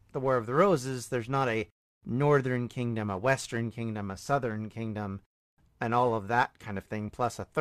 the War of the Roses, there's not a northern kingdom, a western kingdom, a southern kingdom, and all of that kind of thing, plus a